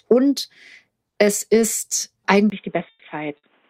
Und es ist eigentlich die beste Zeit.